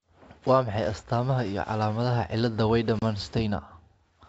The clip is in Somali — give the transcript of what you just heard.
Waa maxay astamaha iyo calaamadaha cilada Wiedemann Steiner ?